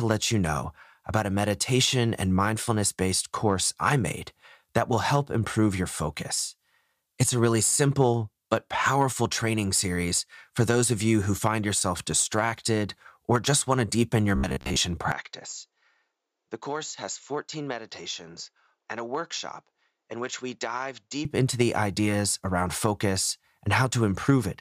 let you know about a meditation and mindfulness based course I made that will help improve your focus. It's a really simple but powerful training series for those of you who find yourself distracted or just want to deepen your meditation practice. The course has 14 meditations and a workshop in which we dive deep into the ideas around focus and how to improve it